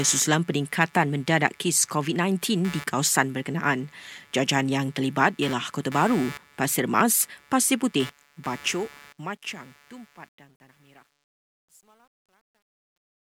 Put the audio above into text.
susulan peningkatan mendadak kes COVID-19 di kawasan berkenaan. Jajahan yang terlibat ialah Kota Baru, Pasir Mas, Pasir Putih, Bacok, Macang, Tumpat dan Tanah Merah. Semalam, Kelantan merekodkan